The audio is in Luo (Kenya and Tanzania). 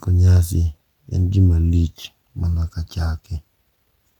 nyasi en gima lich mana kaka chake.